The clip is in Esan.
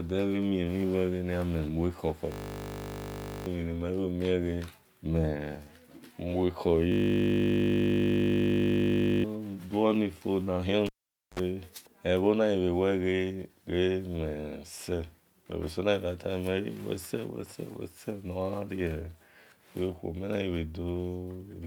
sede bhe-mie mhi wel ghe mel mel-khor-khor-khor ni mel bhe mie wel ghe mel mue khor doo duo ni fo nahion-nonire ebho na ghi bhe dor ghe mel se eso na ghi gha tamamel wel ghe wel sel wel sel nor yan rio khuo mel na bhe dorio-